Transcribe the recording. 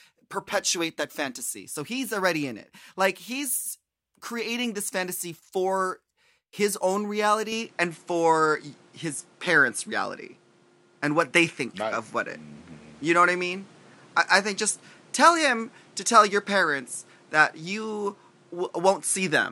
perpetuate that fantasy. So he's already in it. Like he's creating this fantasy for his own reality and for his parents' reality and what they think nice. of what it. Mm-hmm. You know what I mean? I, I, think just tell him to tell your parents that you w- won't see them